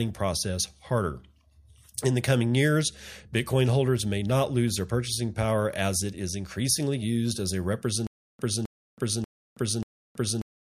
process harder. In the coming years, Bitcoin holders may not lose their purchasing power as it is increasingly used as a representation